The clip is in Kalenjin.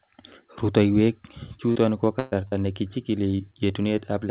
rutoiwek chuton ko kasarta nekichikili yetunet ab